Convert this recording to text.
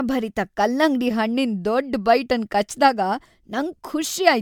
ರಸಭರಿತ ಕಲ್ಲಂಗಡಿ ಹಣ್ಣಿನ್ ದೊಡ್ ಬೈಟ್ ಅನ್ ಕಚ್ದಾಗ ನಂಗ್ ಖುಷಿ